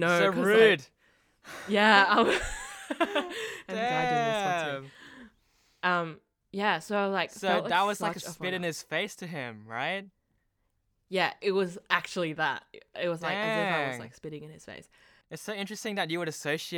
know. So rude. Like, yeah. I was- Damn. Um, yeah, so like So that like was like a spit in his face to him, right? Yeah, it was actually that. It was like Dang. as if I was like spitting in his face. It's so interesting that you would associate